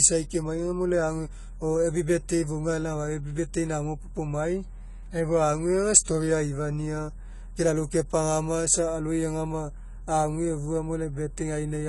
isai kemai aga lai ague or happy birthday fouga lau efau happy birthday gaina namo puo pau omai lau fou ague aga story aifania isa aloi egama lai ague efua lai birthday gaina